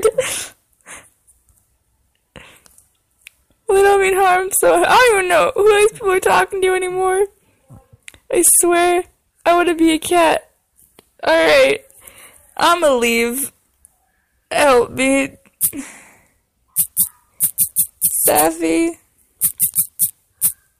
I don't mean harm, so I don't even know who these people are talking to anymore. I swear, I want to be a cat. Alright, I'ma leave. Help me. Safi.